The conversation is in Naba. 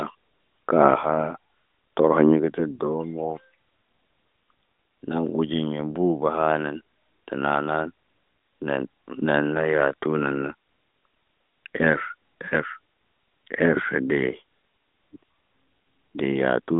kaha taoroɲa kə tə doomo. Naŋg uɟiɲa mbu bahanan tənaanan nen, nen na yaatu nen na ef, ef, ef de, de yaatu